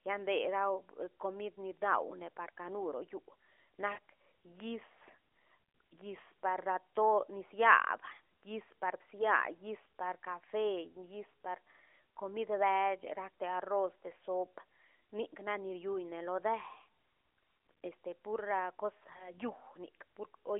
ya dne ra comid ni rdaune par canu rollú nac hïs- hïs par atol- niciab hïs par bsia hïs par cafe hïs par comid beshë rac te arroz te soop nic nac ni riuñne lo deë este por cos llú nic pur